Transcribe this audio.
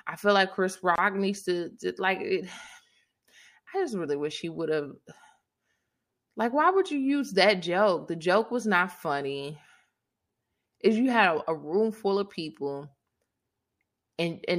I feel like Chris Rock needs to, to like it. I just really wish he would have. Like, why would you use that joke? The joke was not funny. Is you had a, a room full of people and